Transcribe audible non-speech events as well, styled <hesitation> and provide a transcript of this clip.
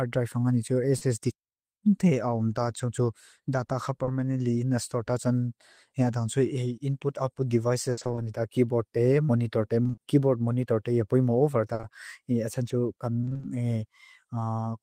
hard drive angan ni jo, SSD te aung ta, tsumtsu data kha permanently in a store ta. Joan, hea tangtsu, i input output devices ho ang ni ta, keyboard te, monitor te, keyboard monitor te, ye poi ma over ta, ye achantsu kan, e, a <hesitation>